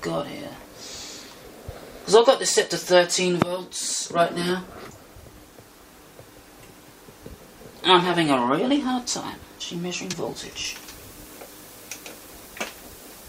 got here. Because I've got this set to 13 volts right now. And I'm having a really hard time actually measuring voltage.